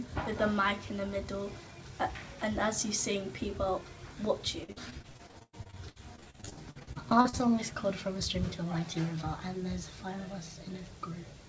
with a mic in the middle uh, and as you sing people watch you. Our song is called From a String to a Mighty River and there's five of us in a group.